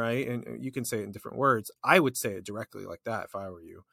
right?" And uh, you can say it in different words. I would say it directly like that if I were you.